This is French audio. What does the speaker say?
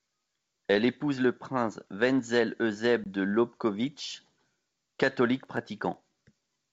Elle épouse le prince Wenzel-Eusèbe de Lobkowicz, catholique pratiquant.